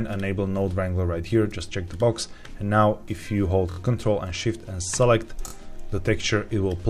enable node wrangler right here just check the box and now if you hold Control and shift and select the texture it will